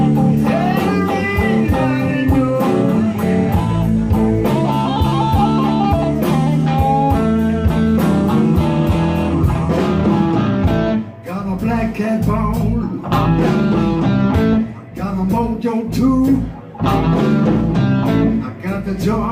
on I got the John